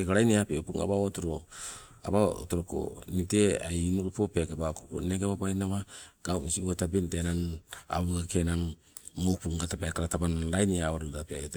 lainiape opong awa owatung, awa otoloko ai inulupo peekaba okopo inne gawabai nawa gaunisigo tabeng, tee enang awogake enang mokoponga tee peekala tabananig lainiawalupe